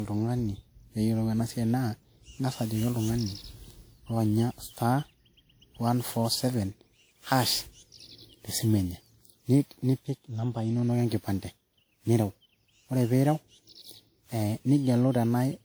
oltung'ani peeyiolou ena siai naa ing'as ajoki oltung'ani ironya *147# tesimu enye nipik inambai inonok enkipande nirew, ore piirew ee nigelu tenaa